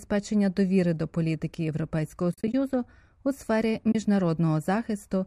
забезпечення довіри до політики Європейського союзу у сфері міжнародного захисту